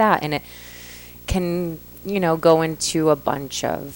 that and it can you know go into a bunch of